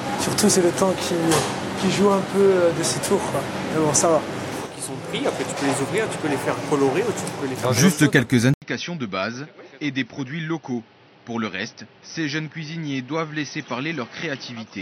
Surtout, c'est le temps qui, joue un peu euh, de ses tours. Mais bon, ça va tu les les Juste quelques indications de base et des produits locaux. Pour le reste, ces jeunes cuisiniers doivent laisser parler leur créativité.